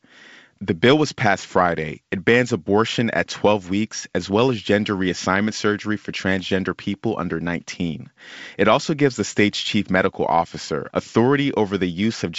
The bill was passed Friday. It bans abortion at 12 weeks, as well as gender reassignment surgery for transgender people under 19. It also gives the state's chief medical officer authority over the use of